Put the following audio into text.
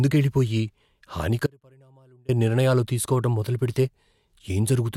ముందుకెళ్ళిపోయి, హానికర నిర్ణయాలు తీసుకోవడం మొదలుపెడితే ఏం